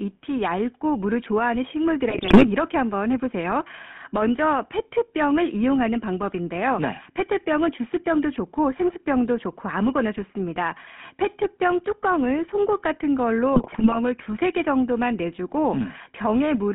잎이 얇고 물을 좋아하는 식물들에게는 이렇게 한번 해보세요. 먼저 페트병을 이용하는 방법인데요. 네. 페트병은 주스병도 좋고 생수병도 좋고 아무거나 좋습니다. 페트병 뚜껑을 송곳 같은 걸로 구멍을 두세 개 정도만 내주고 음. 병에 물을